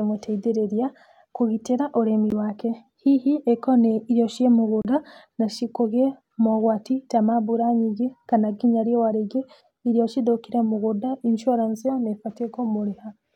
ĩngĩmũteithĩrĩria kũgitĩra ũrĩmi wake. Hihi okorwo nĩ irio ciĩ mũgũnda nacio kũgĩe mogwati ta ma mbura nyingĩ kana nginya riũa rĩingĩ irio cithũkĩre mũgũnda insuarance ĩyo nĩ ĩbatiĩ kũmũrĩha.